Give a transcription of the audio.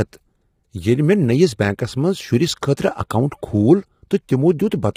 ییٚلہ مےٚ نٔیس بیٚنٛکس منٛز شرس خٲطرٕ اکاونٹ کھول تہٕ تمو دیت بطور